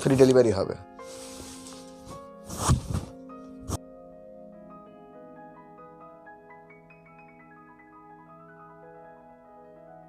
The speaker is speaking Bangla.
ফ্রি ডেলিভারি হবে